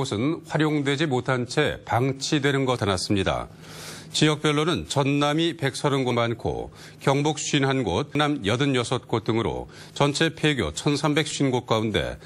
3곳은 활용되지 못한 채 방치되는 것으로 나타났습니다. 지역별로는 전남이 130곳으로 많고 경북 51곳, 경남 86곳 등으로 전체 폐교 1350곳 가운데